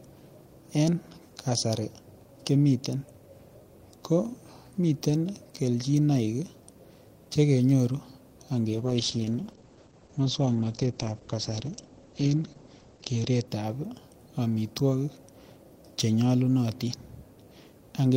kasari kimiten komi kelchinoik Che kenyoru angeboisien moswoknatetab kasari en keretab amitwogik Che nyolunotin